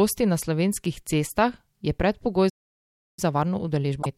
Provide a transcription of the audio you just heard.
na slovenskih cestah je predpogoj za varno udeležbo prometu.